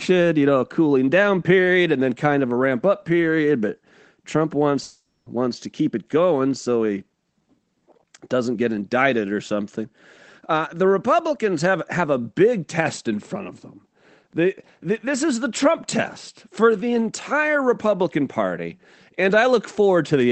election, you know, a cooling down period, and then kind of a ramp up period. But Trump wants wants to keep it going, so he doesn't get indicted or something. Uh, the Republicans have, have a big test in front of them. The, the, this is the Trump test for the entire Republican Party, and I look forward to the